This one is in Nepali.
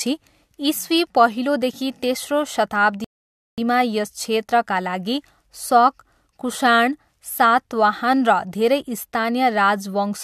इस्वी पहिलोदेखि तेस्रो शताब्दीमा यस क्षेत्रका लागि शक, कुषाण, सातवाहन र धेरै स्थानीय राजवंशहरूबिच